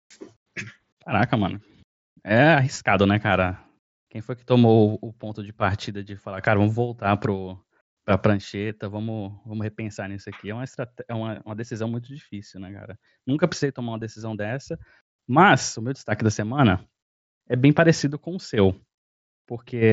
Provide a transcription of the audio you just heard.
Caraca, mano. É arriscado, né, cara? Quem foi que tomou o ponto de partida de falar, cara, vamos voltar pro, pra prancheta, vamos, vamos repensar nisso aqui? É, uma, é uma, uma decisão muito difícil, né, cara? Nunca precisei tomar uma decisão dessa, mas o meu destaque da semana é bem parecido com o seu. Porque